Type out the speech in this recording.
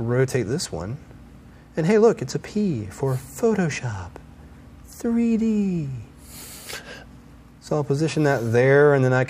rotate this one. And hey, look, it's a P for Photoshop 3D. So I'll position that there, and then I